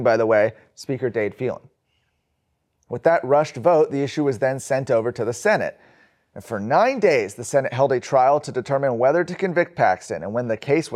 by the way, Speaker Dade Phelan. With that rushed vote, the issue was then sent over to the Senate. And for nine days, the Senate held a trial to determine whether to convict Paxton. And when the case